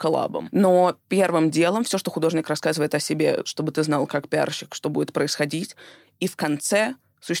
коллабам. Но первым делом все, что художник рассказывает о себе, чтобы ты знал как пиарщик, что будет происходить. И в конце